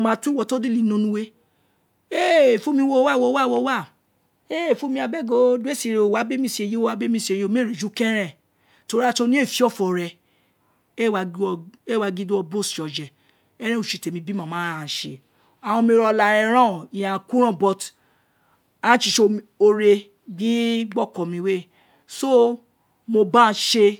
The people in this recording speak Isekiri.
ma to water odili ni onuwe funmi wowa, wo locy funmidi uwo ēē si re wa be mi se eyi wa be mise eyi mee ju keren tori ira ti oniye ee fe ofo re ee wa di uwo ee wa giri di uwoo bo se oje eren use ti emi bi manha mi ba ghan se, aghan omere olaare ren iyaghan ku ren but, aghan sisi ore gbe oko mi we so, mo ba aghan se